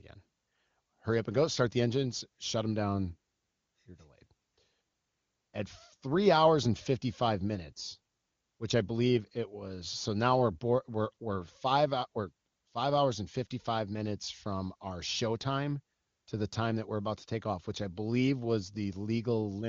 again hurry up and go start the engines shut them down at three hours and 55 minutes, which I believe it was. So now we're we're we're five we're five hours and 55 minutes from our show time to the time that we're about to take off, which I believe was the legal